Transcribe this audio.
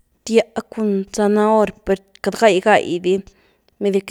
btya cun zanaory, per cat gai gai diny, medio que